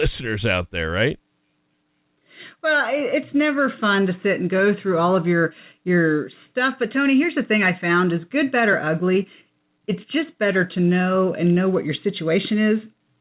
listeners out there, right? Well, it's never fun to sit and go through all of your your stuff, but Tony, here's the thing I found is good, better, ugly. It's just better to know and know what your situation is.